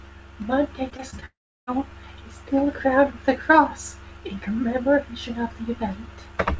Monte Testaccio is still crowned with a cross in commemoration of the event.